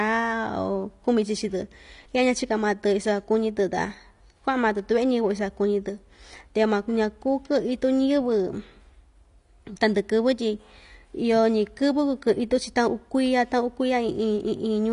o kumi‑chi chii‑tɨ iya ndyachika maa‑tɨ iso kaa kuñi‑tɨ ta kua'an maa‑tɨ tuve'e ñɨvɨ iso kaa kuñi‑tɨ ñaku kɨ'ɨ itu ñiyɨvɨ tandɨ'ɨ kɨvɨ tyi iyo‑ñi kɨvɨ kuu kɨ'ɨ itu‑chi ta'a uu kuiya ta'an uu kuiya iin iin iin iin